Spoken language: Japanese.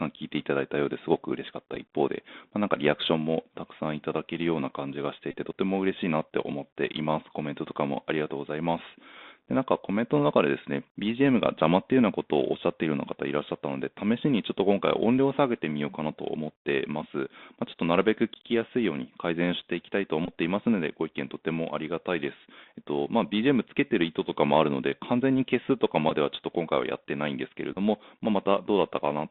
さん聞いていただいたようですごく嬉しかった一方で、まあ、なんかリアクションもたくさんいただけるような感じがしていて、とても嬉しいなって思っています。コメントとかもありがとうございます。で、なんかコメントの中でですね、BGM が邪魔っていうようなことをおっしゃっているような方いらっしゃったので、試しにちょっと今回音量を下げてみようかなと思ってます。まあ、ちょっとなるべく聞きやすいように改善していきたいと思っていますので、ご意見とてもありがたいです。えっと、まあ、BGM つけてる意図とかもあるので、完全に消すとかまではちょっと今回はやってないんですけれども、まあ、またどうだったかなっ